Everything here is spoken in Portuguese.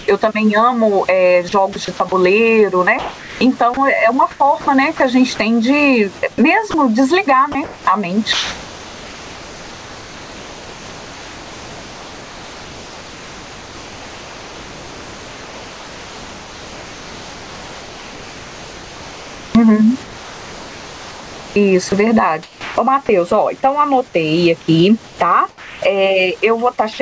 eu também amo é, jogos de tabuleiro, né? Então, é é uma forma, né, que a gente tem de é, mesmo desligar, né, a mente. Uhum. Isso, verdade. Ô, Matheus, ó, então anotei aqui, tá? É, eu vou estar